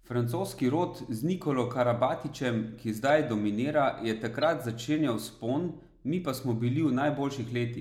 Francoski rod z Nikolo Karabatićem, ki zdaj dominira, je takrat začenjal vzpon, mi pa smo bili v najboljših letih.